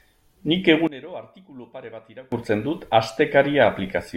Nik egunero artikulu pare bat irakurtzen dut Astekaria aplikazioan.